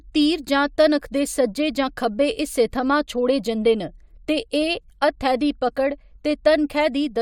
तीर जां ते धनख दे सज्जे जां खब्बे हिस्से थमां छोड़े जंदे न, ते एह्‌‌ हत्थै दी पकड़ ते धनखै दी